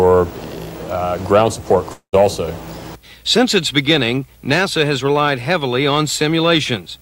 uh, ground support also. Since its beginning, NASA has relied heavily on simulations.